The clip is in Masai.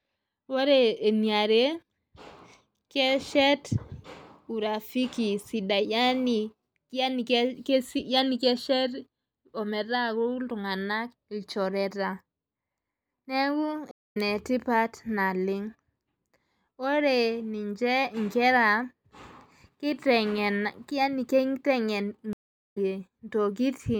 ore eniare keshet urafiki sidai yaani keshet ometaaku iltunganak ilchoreta. neeku ene tipat naleng. ore ninche nkera kitengen nkulie ntokitin